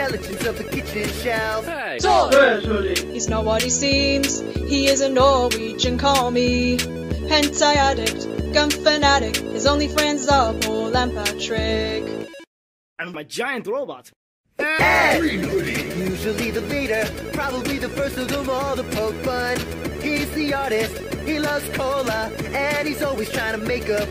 intelligence of the kitchen shelf. Hey. So, he's not what he seems. He is a Norwegian call me Hentai addict, gun fanatic. His only friends are Paul and Patryk. And my giant robot. Hey. Usually the leader, probably the first of them all to poke fun artist. He loves cola, and he's always trying to make a